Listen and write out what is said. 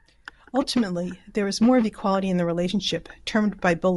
Ultimately, there is more of equality in the relationship, termed by Bullis